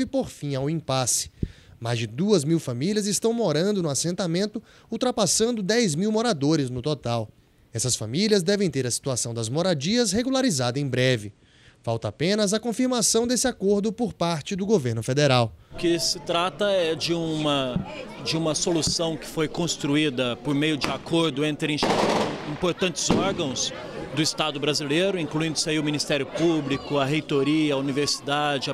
pôr fim ao impasse. Mais de duas mil famílias estão morando no assentamento, ultrapassando 10 mil moradores no total. Essas famílias devem ter a situação das moradias regularizada em breve. Falta apenas a confirmação desse acordo por parte do governo federal. O que se trata é de uma, de uma solução que foi construída por meio de acordo entre importantes órgãos do Estado brasileiro, incluindo aí o Ministério Público, a reitoria, a universidade, a